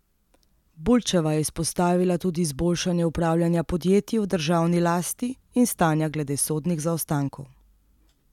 Bulčeva je izpostavila tudi izboljšanje upravljanja podjetij v državni lasti in stanja glede sodnih zaostankov.